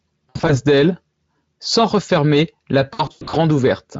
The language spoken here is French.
en face d'elle, sans refermer la porte grande ouverte.